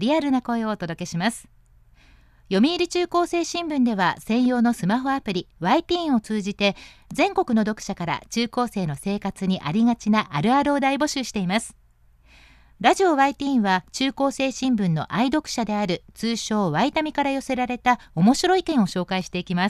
リアルな声をお届けします読売中高生新聞では専用のスマホアプリ y t e e を通じて全国の読者から中高生の生活にありがちなあるあるを大募集していますラジオ y t e は中高生新聞の愛読者である通称 y タミから寄せられた面白い意見を紹介していきま